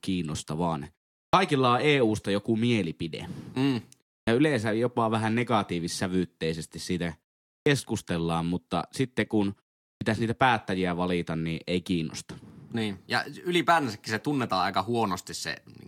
kiinnostavaan. Kaikilla on EUsta joku mielipide. Mm. Ja yleensä jopa vähän negatiivissävyytteisesti siitä keskustellaan, mutta sitten kun pitäisi niitä päättäjiä valita, niin ei kiinnosta. Niin, ja ylipäänsäkin se tunnetaan aika huonosti se